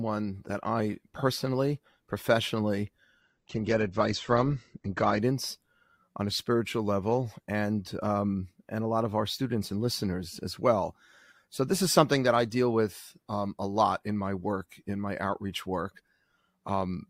someone that I personally, professionally, can get advice from and guidance on a spiritual level, and um, and a lot of our students and listeners as well. So this is something that I deal with um, a lot in my work, in my outreach work. Um,